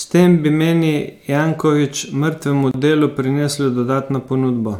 S tem bi, meni Janković, mrtvemu delu prinesli dodatno ponudbo.